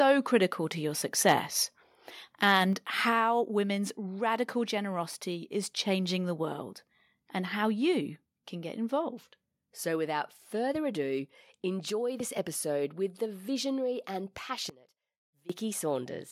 critical to your success and how women's radical generosity is changing the world and how you can get involved. So, without further ado, enjoy this episode with the visionary and passionate Vicki Saunders.